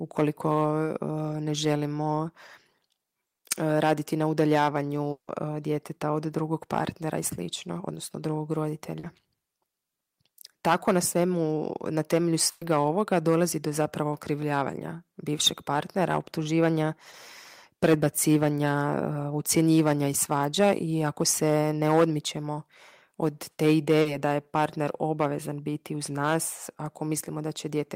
ukoliko ne želimo E, raditi na udaljavanju djeteta od drugog partnera i slično, odnosno drugog roditelja. Tako na svemu, na temelju svega ovoga dolazi do zapravo okrivljavanja bivšeg partnera, optuživanja, predbacivanja, e, ucjenjivanja i svađa i ako se ne odmičemo od te ideje da je partner obavezan biti uz nas, ako mislimo da će dijete